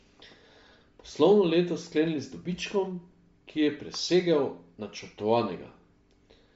Poslovno leto sklenili z dobičkom, ki je presegel načrtovanega.